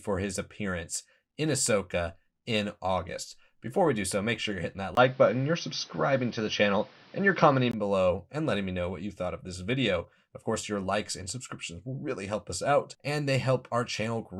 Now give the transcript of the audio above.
for his appearance in Ahsoka in August. Before we do so, make sure you're hitting that like button, you're subscribing to the channel, and you're commenting below and letting me know what you thought of this video. Of course, your likes and subscriptions will really help us out and they help our channel